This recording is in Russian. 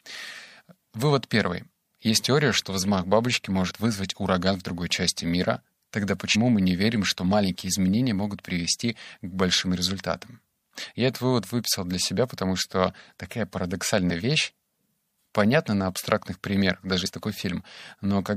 Вывод первый. Есть теория, что взмах бабочки может вызвать ураган в другой части мира — Тогда почему мы не верим, что маленькие изменения могут привести к большим результатам? Я этот вывод выписал для себя, потому что такая парадоксальная вещь, понятно на абстрактных примерах, даже есть такой фильм, но